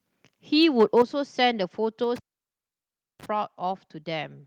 he would also send the photos proud of to them